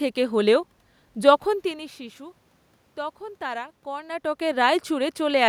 থেকে হলেও, যখন তিনি শিশু, তখন তারা কর্ণাটকের রায়চুরে চলে